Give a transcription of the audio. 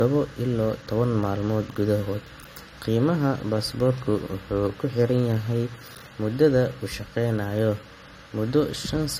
todoba ilaa toban maalmood gudahood. Qiimaha baasaboorka wuxuu ku xiran yahay muddada uu shaqeynayo: muddo shan